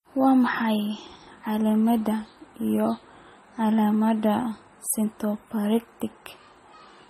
Waa maxay calaamadaha iyo calaamadaha Cryptomicrotia